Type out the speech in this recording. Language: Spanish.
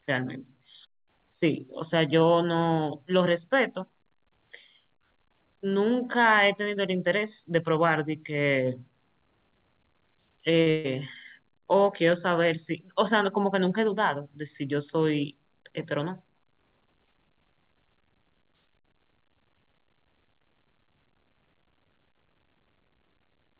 realmente. Sí, o sea, yo no lo respeto. Nunca he tenido el interés de probar de que, eh, o quiero saber si, o sea, no- como que nunca he dudado de si yo soy hetero o no.